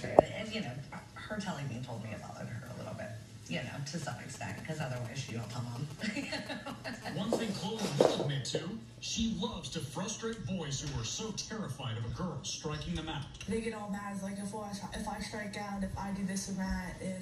her, and you know, her telling me told me it bothered her a little bit. You know, to some extent, because otherwise she don't tell mom. One thing Chloe will admit to, she loves to frustrate boys who are so terrified of a girl striking them out. They get all mad, like if I, if I strike out, if I do this and that, if